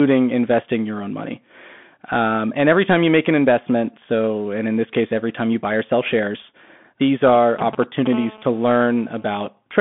investing your own money. Um, and every time you make an investment, so, and in this case, every time you buy or sell shares, these are opportunities to learn about